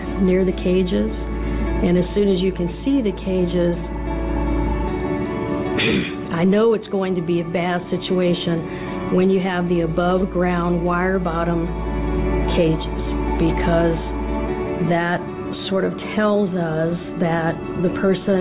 near the cages. And as soon as you can see the cages, I know it's going to be a bad situation when you have the above ground wire bottom cages because that sort of tells us that the person